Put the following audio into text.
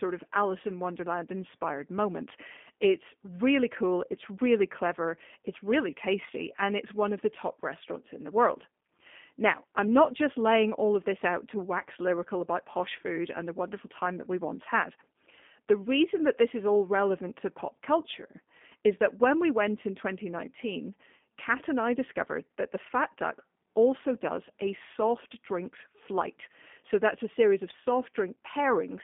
sort of Alice in Wonderland inspired moment. It's really cool, it's really clever, it's really tasty, and it's one of the top restaurants in the world. Now, I'm not just laying all of this out to wax lyrical about posh food and a wonderful time that we once had. The reason that this is all relevant to pop culture is that when we went in 2019, Kat and I discovered that the Fat Duck also does a soft drinks flight. So that's a series of soft drink pairings